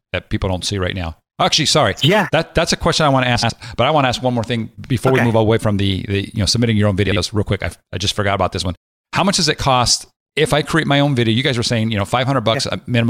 that people don't see right now? Actually, sorry. Yeah. That that's a question I want to ask, but I want to ask one more thing before okay. we move away from the, the you know submitting your own videos real quick. I, I just forgot about this one. How much does it cost if I create my own video? You guys were saying you know 500 bucks yeah. minimum